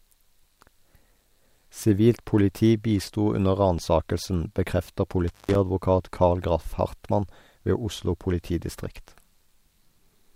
Sivilt politi bisto under ransakelsen, bekrefter politiadvokat Carl Graff Hartmann ved Oslo politidistrikt.